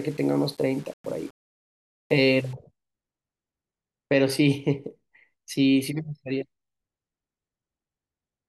que tenga unos 30 por ahí. Pero, pero sí, sí, sí me gustaría.